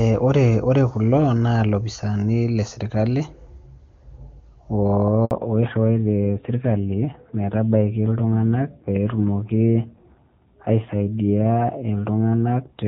Ee ore kulo naa ilopiisaaini lesirkali, oiriwaitie sirkali metabaiki Iltunganak peetumoki aisaidia Iltunganak,